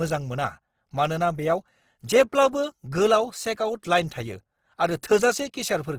मोजां मोना मानोना बेयाव जेब्लाबो गोलाव चेकआउट लाइन थायो आरो थोजासे केशियारफोर